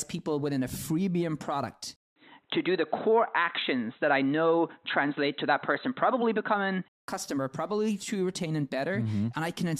people within a freemium product to do the core actions that I know translate to that person probably becoming a customer, probably to retain and better. Mm-hmm. And I can